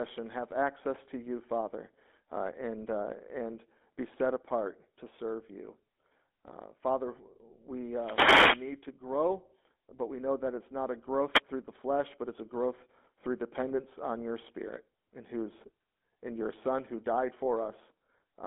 possession, have access to you, Father, uh, and, uh, and be set apart to serve you. Uh, Father, we, uh, we need to grow, but we know that it's not a growth through the flesh, but it's a growth through dependence on your Spirit and, who's, and your Son who died for us